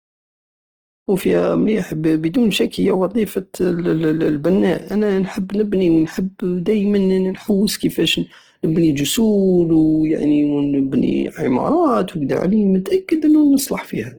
الوظيفة الي- الي انا رح نكون فيها مليح بدون شك هي وظيفة البناء انا نحب نبني ونحب دايمن نحوس كيفاش نبني جسور ويعني ونبني عمارات دعم- متاكد انو نصلح فيها